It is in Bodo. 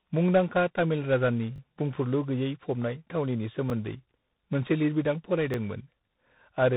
मुंदांखा तामिल राजानि बुंफुरलु-गैयै फबनाय थावनिनि सोमोन्दै मोनसे लिरबिदां फरायदोंमोन आरो